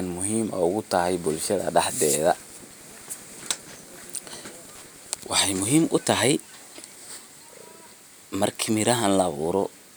Waxay muhim utahay marki mirahan laaburo